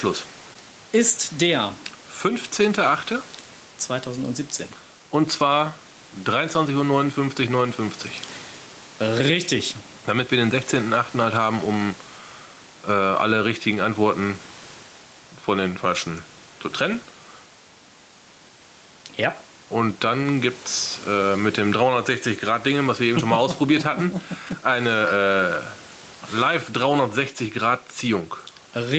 Sendeschluss. Ist der 15.8.2017. Und zwar 23.59 Uhr 59. Richtig. Damit wir den 16.8. halt haben, um äh, alle richtigen Antworten von den falschen zu trennen. Ja. Und dann gibt's äh, mit dem 360 grad ding was wir eben schon mal ausprobiert hatten, eine äh, Live 360-Grad-Ziehung. Richtig.